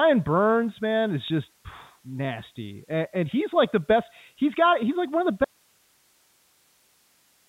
Brian Burns, man, is just phew, nasty, and, and he's like the best. He's got he's like one of the best